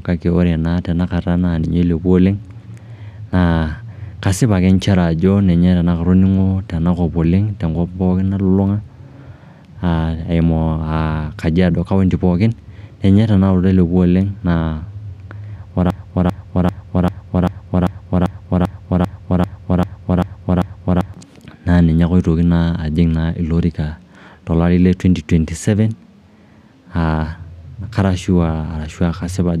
kake ore naa tenakata naa ninye oilepwa oleng naa kasip ake nchere ajo ninye tenakata oning'o twnakop oleng, tenkop pookin nalulung'a aa, euma Kajiado County pookin, ninye tenakata oilepwa oleng naa ore naa ninyebake oitoki naa ajing ilo orika tolari le 2027 aa kara sure arashu kasip ajo